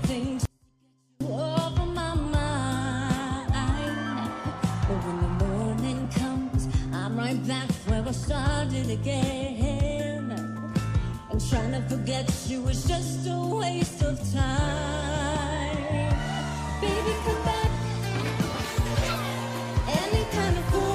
anything just over my mind. But when the morning comes, I'm right back where I started again. And trying to forget you is just a waste of time.